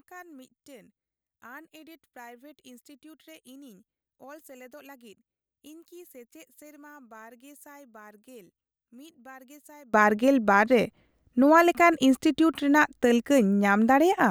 ᱱᱚᱝᱠᱟᱱ ᱢᱤᱫᱴᱟᱝ unaided private institute ᱨᱮ ᱤᱧᱤᱧ ᱚᱞ ᱥᱮᱞᱮᱫᱚᱜ ᱞᱟᱹᱜᱤᱫ, ᱤᱧ ᱠᱤ ᱥᱮᱪᱮᱫ ᱥᱮᱨᱢᱟ ᱵᱟᱨᱜᱮᱥᱟᱭᱵᱟᱨᱜᱮᱞ ᱢᱤᱛᱼᱵᱟᱨᱜᱮᱥᱟᱭ ᱵᱟᱨᱜᱮᱞ ᱵᱟᱨ ᱨᱮ ᱱᱚᱣᱟ ᱞᱮᱠᱟᱱ ᱤᱱᱥᱴᱤᱴᱤᱭᱩᱴ ᱨᱮᱱᱟᱜ ᱛᱟᱹᱞᱠᱟᱹᱧ ᱧᱟᱢ ᱫᱟᱲᱮᱭᱟᱜᱼᱟ